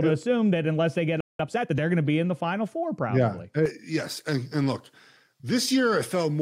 to assume that unless they get upset, that they're going to be in the final four probably. Yeah. Uh, yes. And, and look, this year it felt more